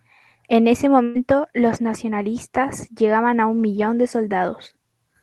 En ese momento los nacionalistas llegaban a un millón de soldados.